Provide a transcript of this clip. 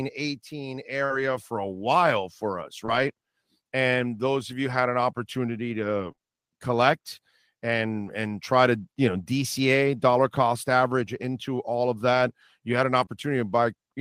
18 area for a while for us right and those of you had an opportunity to collect and and try to you know dca dollar cost average into all of that you had an opportunity to buy